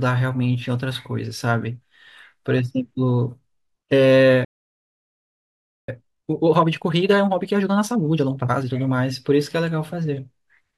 realmente em outras coisas, sabe? Por exemplo, é, o, o hobby de corrida é um hobby que ajuda na saúde a longo prazo e tudo mais, por isso que é legal fazer.